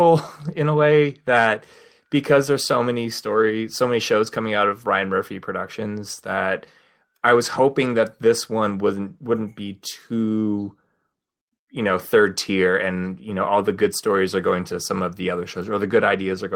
in a way that because there's so many stories, so many shows coming out of Ryan Murphy Productions that I was hoping that this one wouldn't wouldn't be too you know third tier and you know all the good stories are going to some of the other shows or the good ideas are